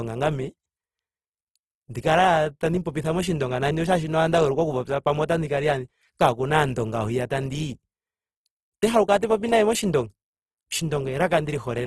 ngame. Ndi kale ashike tandi mu popitha moshindonga nani osho ashike nda yuulukwa oku popya pamwe otandi kala ihaandi kaakuna aandonga hwiya tandi yi. ote haluka ashike te popi naye moshindonga. Oshindonga elaka ndili hole